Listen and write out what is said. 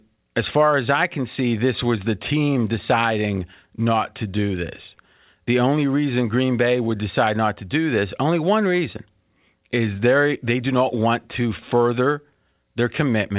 as far as I can see, this was the team deciding not to do this. The only reason Green Bay would decide not to do this, only one reason, is they they do not want to further their commitment